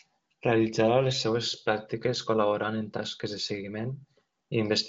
Realitzarà les seues pràctiques col·laborant en tasques de seguiment i